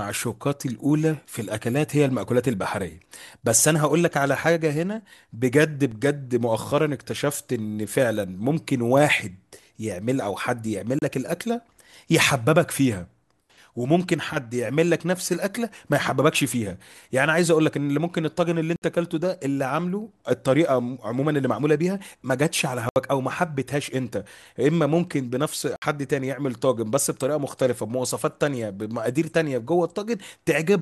معشوقاتي الاولى في الاكلات هي المأكولات البحريه بس انا هقول لك على حاجه هنا بجد بجد مؤخرا اكتشفت ان فعلا ممكن واحد يعمل او حد يعمل لك الاكله يحببك فيها وممكن حد يعمل لك نفس الاكله ما يحببكش فيها يعني عايز اقول لك ان اللي ممكن الطاجن اللي انت اكلته ده اللي عامله الطريقه عم- عموما اللي معموله بيها ما جاتش على هواك او ما حبيتهاش انت اما ممكن بنفس حد تاني يعمل طاجن بس بطريقه مختلفه بمواصفات تانية بمقادير تانية جوه الطاجن تعجبك